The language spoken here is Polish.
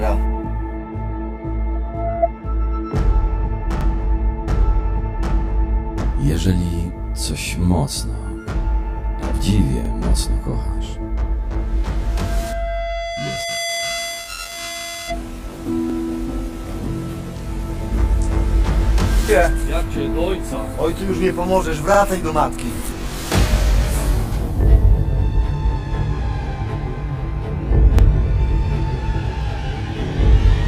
Jeżeli coś mocno, prawdziwie mocno kochasz, jesteś w stanie dać z siebie wiele. Jak cię do ojca? Ojcu już nie pomożesz, wracaj do matki.